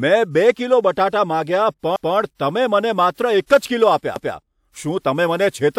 મેં બે કિલો બટાટા માંગ્યા પણ તમે મને માત્ર એક જ કિલો આપ્યા! શું તમે મને